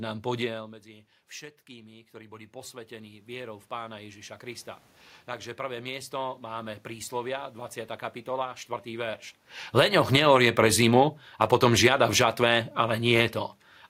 nám podiel medzi všetkými, ktorí boli posvetení vierou v Pána Ježiša Krista. Takže prvé miesto máme príslovia, 20. kapitola, 4. verš. Leňoch neorie pre zimu a potom žiada v žatve, ale nie je to.